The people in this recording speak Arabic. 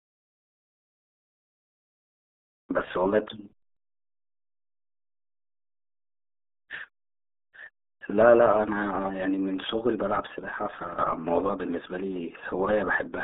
بس والله لا لا انا يعني من صغري بلعب سباحة فالموضوع بالنسبة لي هواية بحبها